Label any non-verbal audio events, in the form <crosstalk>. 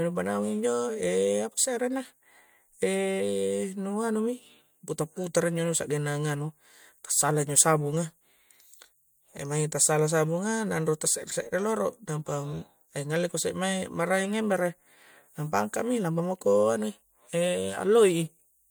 nu panaung injo <hesitation> apasse araenna <hesitation> nu anu mi puta-putara injo naung sakgenna nganu tassala injo sabunga <hesitation> maingi tassala sabunga nanro ta sekre sekre rolo nampa <hesitation> ngalle ko isse mae maraeng embere nampa angka mi lampa mko anui <hesitation> alloi i